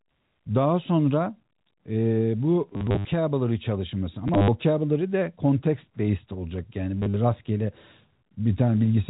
Daha sonra e, bu vocabulary çalışması ama vocabulary de context based olacak. Yani böyle rastgele bir tane bilgisayar